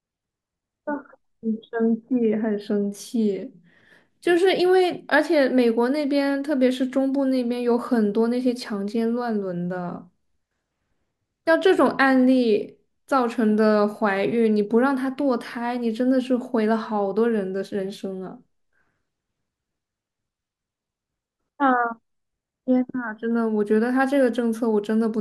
很生气，很生气。就是因为，而且美国那边，特别是中部那边，有很多那些强奸乱伦的，像这种案例造成的怀孕，你不让她堕胎，你真的是毁了好多人的人生啊！天呐，真的，我觉得他这个政策我真的不